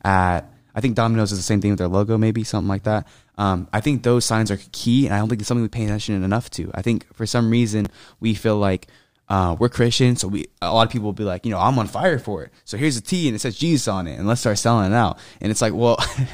at, I think Domino's is the same thing with their logo, maybe something like that. Um, I think those signs are key, and I don't think it's something we pay attention enough to. I think for some reason we feel like uh, we're Christian, so we a lot of people will be like, you know, I'm on fire for it. So here's a tea, and it says Jesus on it, and let's start selling it out. And it's like, well,